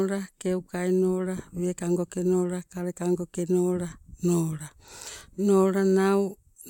keukai nola, wekangoke nola, kale kangoke nola, nola, nola nau,